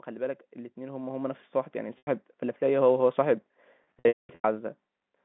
وخلي بالك الاتنين هم هم نفس الصاحب يعني صاحب فلافلية هو هو صاحب آه، جيلاتي عزة